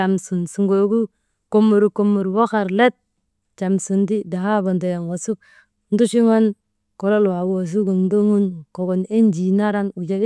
cam sun suŋogu kommori, kommori wahar let cam sun ti dahaaba dayan wasik nduchuŋan kolol waagu wasigin ndoŋun kokon enjii naran wujaa